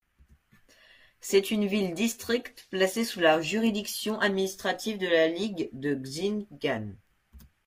C'est une ville-district placée sous la juridiction administrative de la ligue de Xing'an.